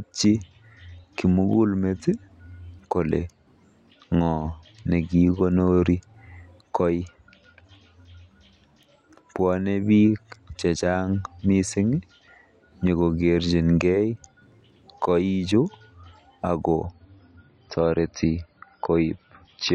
kimugulmet kole ng'o nekiigonori koi. Bwone biik che chang misng inyokokerjinge koichu ago toreti koib